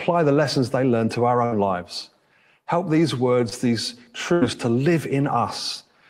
apply the lessons they learned to our own lives. Help these words, these truths to live in us,